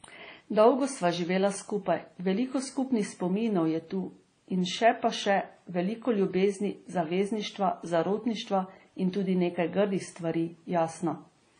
Dolgo sva živela skupaj, veliko skupnih spominov je tu in še pa še, veliko ljubezni, zavezništva, zarotništva in tudi nekaj grdih stvari, jasno.